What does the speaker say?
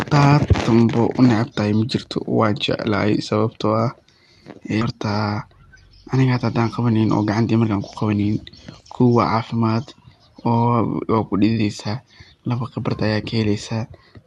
bataatan bo oo u neecebtahay majirto wajeclahay, sababto ah horta aniga hadan qawanenin oo gacanteyda horta an ku qawanenin kow waa cafimad oo kudidhidhesa, laba khibraad aya kahelesa,